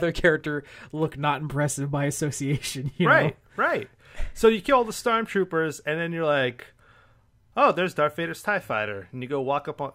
other character look not impressive by association. You know? right, right. So you kill all the stormtroopers, and then you're like, "Oh, there's Darth Vader's Tie Fighter," and you go walk up on,